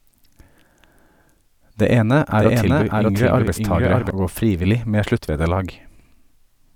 Det ene er å tilby yngre arbeidstagere å gå frivillig med sluttvederlag.